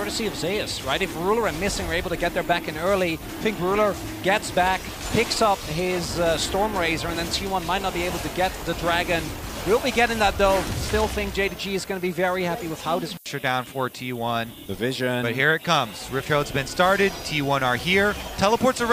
courtesy of Zeus, right? If Ruler and Missing are able to get their back in early, I think Ruler gets back, picks up his uh, Storm Razor, and then T1 might not be able to get the Dragon. We'll be getting that though. Still think JDG is going to be very happy with how this. Down for T1. The vision. But here it comes. Rift Herald's been started. T1 are here. Teleports are